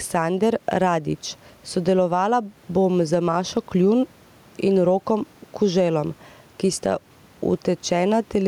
Aleksander Radić, sodelovala bom z Mašo Kljun in Rokom Kuželom, ki sta utečena